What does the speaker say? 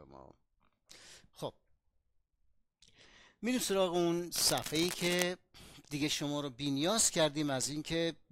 ما خب میریم سراغ اون صفحه ای که دیگه شما رو بینیاز کردیم از اینکه